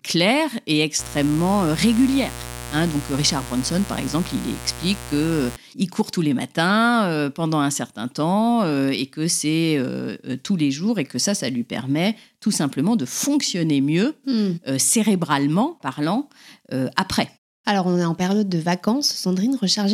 claire et extrêmement régulière. Hein, donc euh, Richard Branson, par exemple, il explique qu'il euh, court tous les matins euh, pendant un certain temps et que c'est tous les jours et que ça, ça lui permet tout simplement de fonctionner mieux, hmm. cérébralement parlant, après. Alors on est en période de vacances, Sandrine, recharger